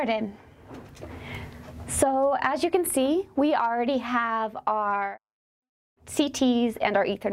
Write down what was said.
started. So as you can see, we already have our CTs and our Ethernet